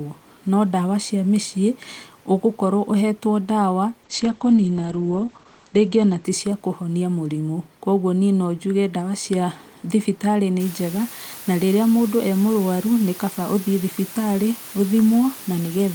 no ndawa cia mĩciĩ ũgũkorwo ũhetwo ndawa cia kũnina ruwo rĩngĩ ona ticia kũhonia mũrimũ, koguo niĩ nonjuge ndawa cia thibitarĩ nĩ njega, na rĩrĩa mũndũ emũrwaru nĩ kaba ũthiĩ thibitarĩ, ũthimwo na nĩgetha ũheyo